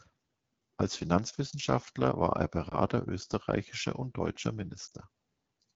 Als Finanzwissenschaftler war er Berater österreichischer und deutscher Minister.